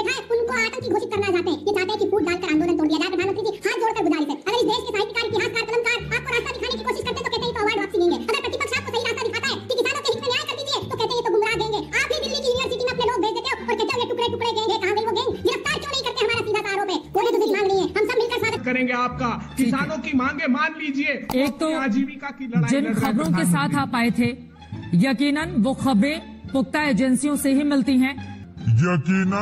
आपका किसानों की मांगे मान लीजिए एक तो आजीविका की लड़ाई जिन खबरों के साथ आप आए थे यकीनन वो खबरें पुख्ता एजेंसियों से ही मिलती हैं यकीनन